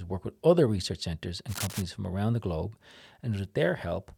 work with other research centres and companies from around the globe, and with their help,